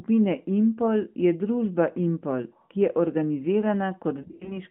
skupine Impol je družba Impol, ki je organizirana kot delniška